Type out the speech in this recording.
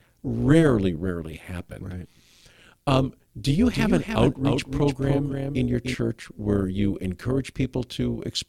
rarely, rarely happened. Right. Um, do you have an outreach program in your church where you encourage people to